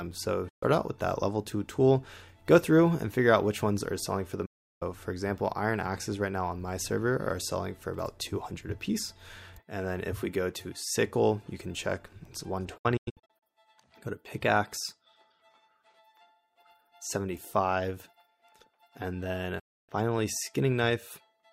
them. So start out with that level 2 tool, go through and figure out which ones are selling for the So for example, iron axes right now on my server are selling for about 200 a piece. And then if we go to sickle, you can check it's 120. Go to pickaxe, 75, and then finally skinning knife.